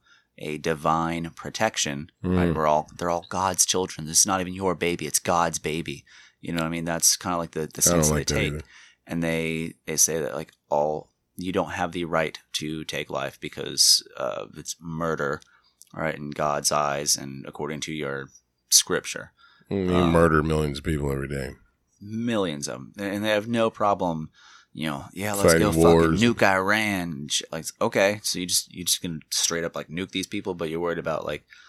a divine protection. Mm. Right? We're all they're all God's children. This is not even your baby; it's God's baby. You know what I mean? That's kind of like the the stance like they take, and they they say that like all you don't have the right to take life because uh, it's murder right, in God's eyes and according to your scripture. You um, murder millions of people every day. Millions of them. And they have no problem, you know, yeah, let's Fighting go wars. fucking nuke Iran. Like, okay, so you just, you just can straight up like nuke these people, but you're worried about like,